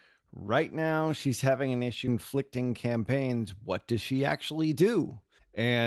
Right now, she's having an issue conflicting campaigns. What does she actually do? And